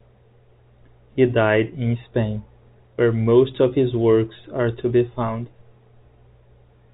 He died in Spain, where most of his works are to be found.